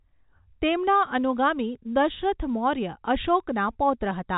તેમના અનુગામી દશરથ મૌર્ય અશોકના પૌત્ર હતા.